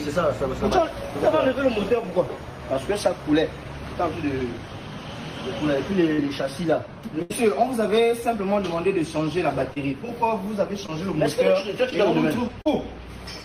c'est ça. Ça, ça, va enlevé le moteur, pourquoi Parce que ça coulait. Tant de. Et puis les, les, châssis là. Monsieur, on vous avait simplement demandé de changer la batterie. Pourquoi vous avez changé le moteur que tu, on trouve où